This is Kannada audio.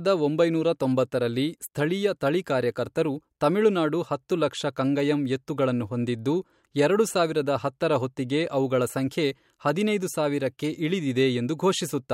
ಒಂಬೈನೂರ ತೊಂಬತ್ತರಲ್ಲಿ, ಸ್ಥಳೀಯ ತಳಿ ಕಾರ್ಯಕರ್ತರು, ತಮಿಳುನಾಡು ಹತ್ತು ಲಕ್ಷ ಕಂಗಯಂ ಎತ್ತುಗಳನ್ನು ಹೊಂದಿದ್ದು ಎರಡು ಸಾವಿರದ ಹತ್ತರ ಹೊತ್ತಿಗೆ ಅವುಗಳ ಸಂಖ್ಯೆ ಹದಿನೈದು ಸಾವಿರಕ್ಕ ಇಳಿದಿದೆ ಎಂದು ಘೋಷಿಸುತ್ತಾರೆ.